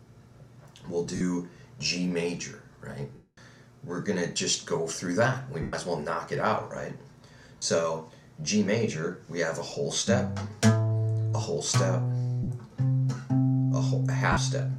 We'll do G major, right? we're going to just go through that. We might as well knock it out, right? So G major, we have a whole step, a whole step, a, whole, a half step.